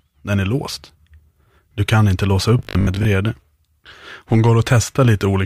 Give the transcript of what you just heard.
Den är låst. Du kan inte låsa upp den med ett vrede. Hon går och testar lite olika